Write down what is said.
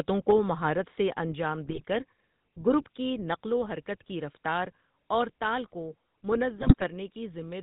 کو مہارت سے انجام دے کر گروپ کی نقل و حرکت کی رفتار اور تال کو منظم کرنے کی ذمہ